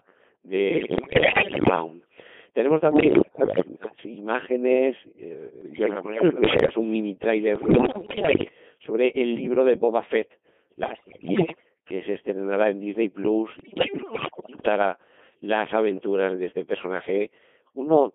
de, Hellbound. Tenemos también cada vez más imágenes, eh, y os voy a poner si acaso un mini trailer nuevo que hay sobre el libro de Boba Fett la serie que se estrenará en Disney Plus y que nos contará las aventuras de este personaje, uno